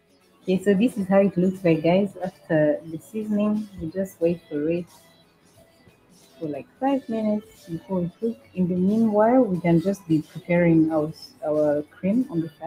okay so this is how it looks like guys after the seasoning you just wait for it for like five minutes before we cook in the meanwhile we can just be preparing our our cream on the side